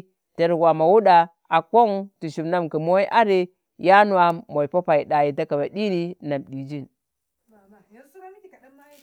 teduk wạa mo wuɗa, a kong ti sum nam, ka muwai adi, yạan waam moyi Po Paiɗaɨ ta kaba ɗini nam dijin.